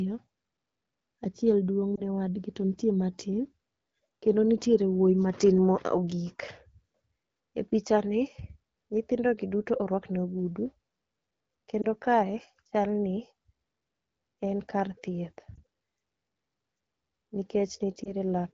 achiel duong' ne wadgi, to nitie matin kendo nitiere wuoyi matin mogik. E pichani nyithindogi duto orwak ni ogudu, kendo kae chalni en kar thieth, nikech nitiere